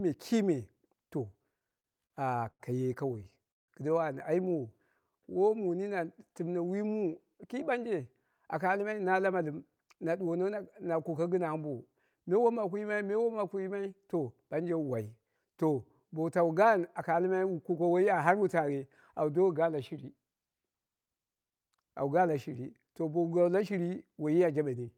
me kime, to ah kaye kawai kɨduwa an aimowu wo mu nini an timne wi mu, ki ɓanje aka almai na namalɨm na ɗuwono na kuke ko ambo, me wom aku yimai, me wom aku yimai, to ɓanje wu wai, to bowu tawu gaan aka almai wu kuke woiyi har wu tawe au do ga la shiri, au ga la shiri, to bowu gawu la shiri woiyi a jabeni